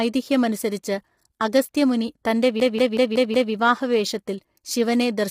ഐതിഹ്യമനുസരിച്ച്, അഗസ്ത്യ മുനി തൻ്റെ വിവാഹ വേഷത്തിൽ ശിവനെ